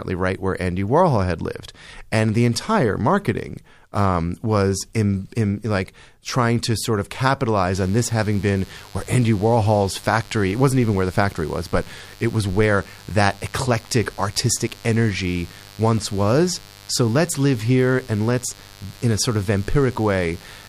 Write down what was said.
right where andy warhol had lived and the entire marketing um, was in, in like trying to sort of capitalize on this having been where Andy Warhol's factory. It wasn't even where the factory was, but it was where that eclectic artistic energy once was. So let's live here and let's, in a sort of vampiric way,